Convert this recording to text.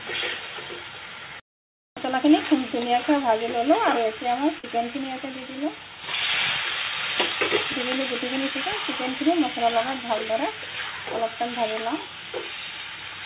মছলাখিনি ধুনীয়াকৈ ভাজি ল'লোঁ আৰু এতিয়া মই চিকেনখিনি ইয়াতে দি দিলোঁ দি দিলোঁ গোটেইখিনি চিকেন চিকেনখিনি মচলাৰ লগত ভালদৰে অলপ টাইম ভাজি লওঁ